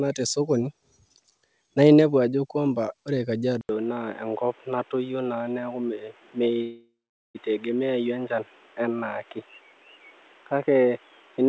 tesokoni naa inepu ajo kwamba ore Kajiado naa enkop natoyio naa neeku mitegemeayu enchan enaake kake inepu ajo ore